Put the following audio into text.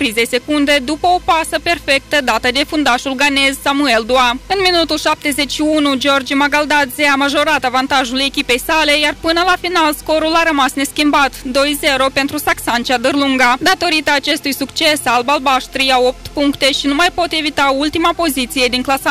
reprizei secunde după o pasă perfectă dată de fundașul ganez Samuel Dua. În minutul 71, George Magaldadze a majorat avantajul echipei sale, iar până la final scorul a rămas neschimbat, 2-0 pentru Saxancia Dârlunga. Datorită acestui succes, alb-albaștrii au 8 puncte și nu mai pot evita ultima poziție din